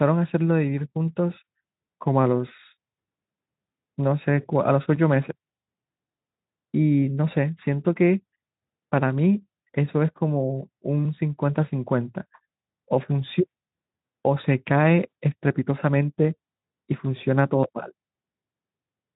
a hacerlo de vivir juntos como a los, no sé, cua- a los ocho meses. Y no sé, siento que para mí eso es como un cincuenta-cincuenta O funciona o se cae estrepitosamente y funciona todo mal,